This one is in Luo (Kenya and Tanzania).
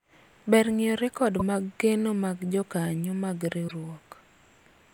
ber ng'iyo rekod mag keno maga jokanyo mag riwruok